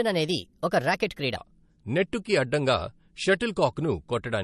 అనేది ఒక ర్యాకెట్ క్రీడ, నెట్టుకి అడ్డంగా షటిల్ కాక్ను కొట్టడానికి